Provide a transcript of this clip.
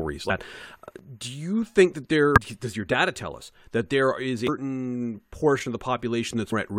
stories that do you think that there? does your data tell us that there is a certain portion of the population that's at